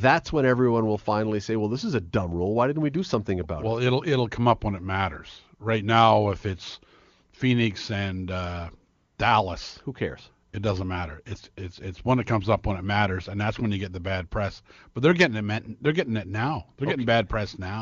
that's when everyone will finally say, "Well, this is a dumb rule. Why didn't we do something about well, it?" Well, it'll it'll come up when it matters. Right now, if it's Phoenix and uh, Dallas, who cares? it doesn't matter. It's it's it's one that comes up when it matters, and that's when you get the bad press. But they're getting it. They're getting it now. They're okay. getting bad press now.